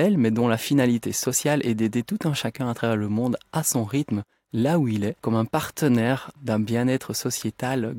mais dont la finalité sociale est d'aider tout un chacun à travers le monde à son rythme, là où il est, comme un partenaire d'un bien-être sociétal